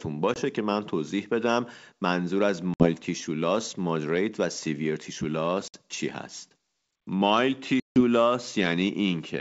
باشه که من توضیح بدم منظور از مایل تیشولاس مادریت و سیویر تیشولاس چی هست مایل تیشولاس یعنی اینکه